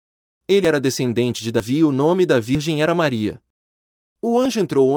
Ele era descendente de Davi e o nome da virgem era Maria. O anjo entrou